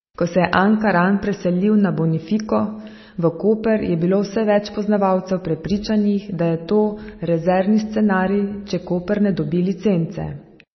Ko se je Ankaran preselil na Bonifiko v Koper, je bilo vse več poznavalcev prepričanih, da je to rezervni scenarij, če Koper ne dobi licence.